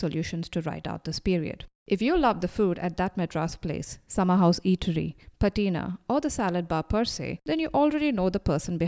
solutions to ride out this period. If you love the food at that Madras place, Summer House Eatery, Patina, or the salad bar per se, then you already know the person